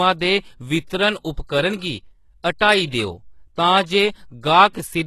दे वितरण उपकरण गी हटाई देओ तां जे गाह्‌‌क